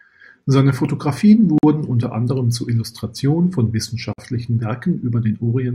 Seine Photographien wurden unter anderem zur Illustration von wissenschaftlichen Werken über den Orient